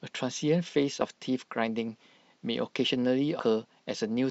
A transient phase of teeth grinding may occasionally occur as A new